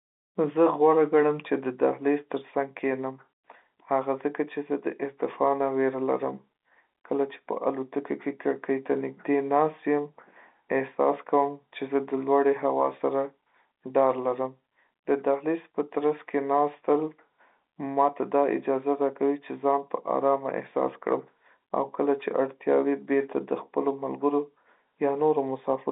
زه غوره ګڼم چې د دهلیز تر څنګ کښېنم، ځکه چې زه د ارتفاع نه ویره لرم. کله چې په الوتکه کې کړکۍ ته نږدې ناست یم، احساس کوم چې زه د لوړې هوا سره ډار لرم د دهلیز په ترڅ کې ناستل ماته دا اجازه راکوي چې ځان په آرامه احساس کړم او کله چې اړتیا وي بېرته د خپلو ملګرو یا نورو مسافرو